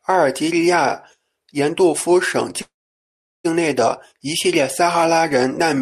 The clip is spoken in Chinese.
阿尔及利亚廷杜夫省境内的一系列撒哈拉人难